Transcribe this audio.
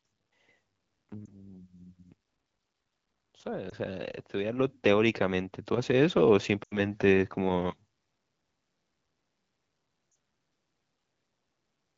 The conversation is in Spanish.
mm, ¿sabes? sea, estudiarlo teóricamente. ¿Tú haces eso o simplemente es como